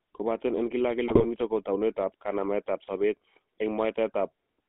Kobaten en kila ak kila ko ni ko taunetab kanametab sobeet, en mwaetab